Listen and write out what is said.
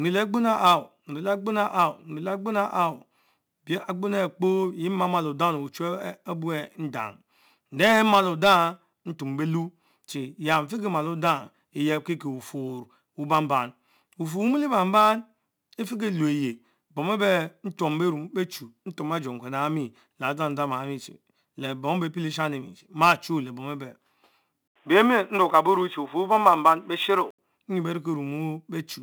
Aqbenu aha nreleh aqbenu bich agbenu ehh kpo aha heh mamal odang le uchu cheh ndang, nde mal Odang ntumu belu chie ya mfikie mal Odana Ryebkikie bufurr wuban ban, bufun wonile ban ban efikieme yie ntuom beh nmmad bechy introm agenkaren ayamie le adzandzama ayami le bombe bepiele sham lemie chie maa Chulie le bom eben, bes bémen mruokabo ruch chie uban ban-ban beshero, beriekie rumun beh Chu,